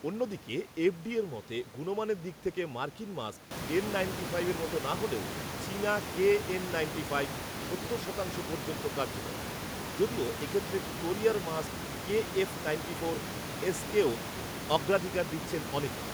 অন্যদিকে, এফডিএর মতে, গুণমানের দিক থেকে মার্কিন মাস্ক এন নাইন্টি ফাইভের মতো না হলেও চিনা কেএন নাইন্টি ফাইভ সত্তর শতাংশ পর্যন্ত কার্যকর, যদিও এক্ষেত্রে কোরিয়ার মাস্ক কেএফ নাইন্টি ফোর এসকেও অগ্রাধিকার দিচ্ছেন অনেকেই